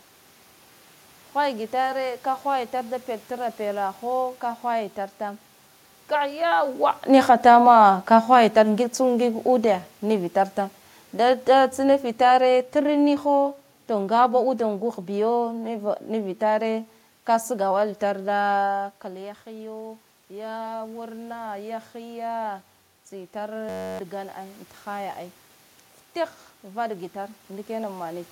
kahwaygi tare howay gitare da peltra pela ka hawayitar tam kai yawwa niha tama ka hwaya tare tsaniga ude nivitar tama da tsnifitare triɗ nihatongaba ude guh biyo nivo nivitare ka sgawala itar da kai yi hiyo ya wurna ya hiya zaitar gan ai thaya ai, ftih vɗga itar ndikena manitar